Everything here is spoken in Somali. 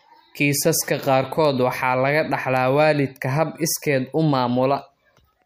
Kiisaska qaarkood waxa laga dhaxlaa waalidka hab iskeed u maamula.